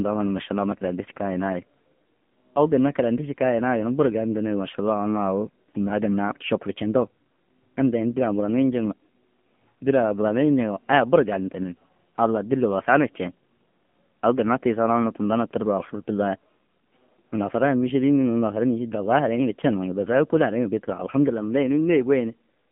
ndu amma ara mašalla amma kiraindii cikaa inaa i. Au ginna karaintii cikaa inaa i ginna buru gali indi ni mašalla au numa au mura ginna šukurcindu. Inda ini bînaa buranii njiŋa dînaa raa ai buru gali ntin Alla dîlli wasaa na cen. Au ginna tiisoo na unnu tinda na tirdu alhamdûllai nasarai mîšil înni nuu? Nasar mîšil dazaga haraiŋire nuu dazaga kôoli haiŋire bêi tira. Alhamdûllai mire inuu nêe goyi ni